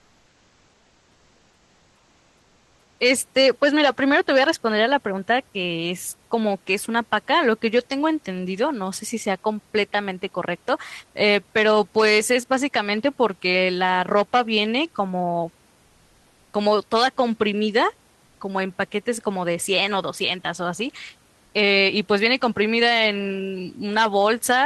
Este, pues mira, primero te voy a responder a la pregunta que es como que es una paca, lo que yo tengo entendido, no sé si sea completamente correcto, eh, pero pues es básicamente porque la ropa viene como como toda comprimida, como en paquetes como de 100 o 200 o así, eh, y pues viene comprimida en una bolsa